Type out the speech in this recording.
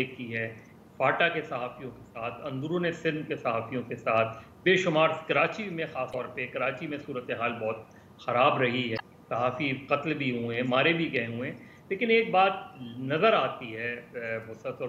देखी है फाटा के सहाफ़ियों के साथ अंदरून सिंध के सहाफ़ियों के साथ बेशुमार कराची में ख़ास तौर पर कराची में सूरत हाल बहुत ख़राब रही है सहाफ़ी कत्ल भी हुए हैं मारे भी गए हुए हैं लेकिन एक बात नज़र आती है वसत